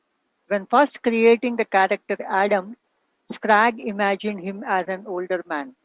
When first creating the character Adam, Schrag imagined him as an older man.